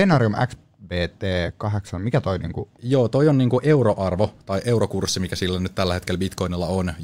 Denarium XBT8, mikä toi niinku? Joo, toi on niinku euroarvo tai eurokurssi, mikä sillä nyt tällä hetkellä bitcoinilla on.